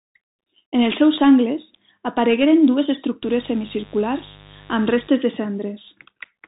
En els seus angles aparegueren dues estructures semicirculars amb restes de cendres.